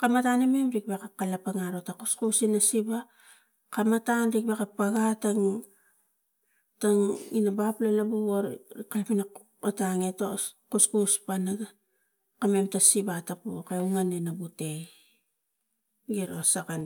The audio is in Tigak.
kam matan imem i wek kalapang aro ta kuskus ina siva kam matan iwaka paga tang baplo lavu go kalapang ta siva atapuk ka ngan ina ute giro saka